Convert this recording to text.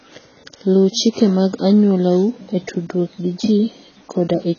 Luw chike mag anyuolau e tudruok gi ji koda e